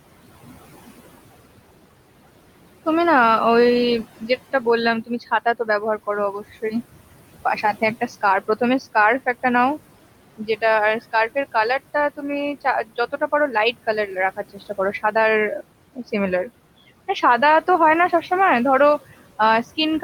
তুমি না ওই যেটা বললাম তুমি ছাতা তো ব্যবহার করো অবশ্যই পা- সাথে একটা স্কার্ফ প্রথমে স্কার্ফ একটা নাও যেটা আর স্কার্ফের কালারটা তুমি চা- যতটা পারো লাইট কালার রাখার চেষ্টা করো সাদার সিমিলার সাদা তো হয় না সবসময় ধরো স্কিন